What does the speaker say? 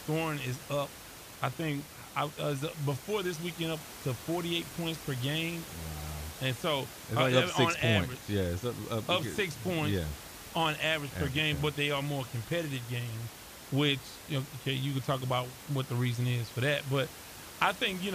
scoring is up I think I was before this weekend up to 48 points per game. Wow. And so it's like uh, up six points. Average, yeah, it's up, up, up six points yeah. on average, average per game, yeah. but they are more competitive games, which you know, okay, you could talk about what the reason is for that. But I think, you